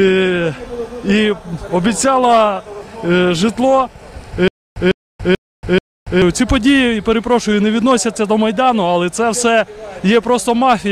і обіцяла Е, житло. Е, е, ці події, перепрошую, не відносяться до Майдану, але це все є просто мафія,